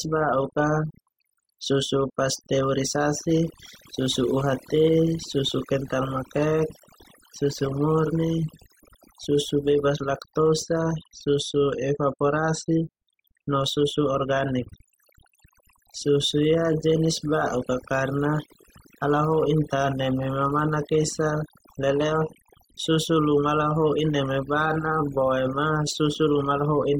ba'uk a. Susu Pasteurisasi, Susu UHT, Susu Kental makeek, Susu Murni, Susu Bebas Laktosa, susu Evaporasi, no Susu Organik. Susu ia jenis ba'uk a karena ala ho'in ta neme mamanak esa leleo, susu luma ala ho'in neme bana boema susu luma ala ho'in